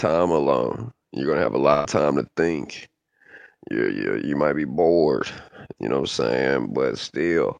time alone. You're going to have a lot of time to think. You, you, you might be bored, you know what I'm saying, but still